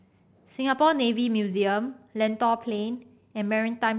Singapore Navy Museum Lentor Plain and Maritime